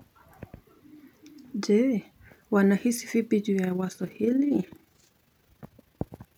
Je, wanahisi vipi juu ya wazo hili?